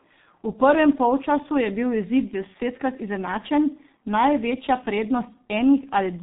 V prvem polčasu je bil izid desetkrat izenačen, največja prednost enih ali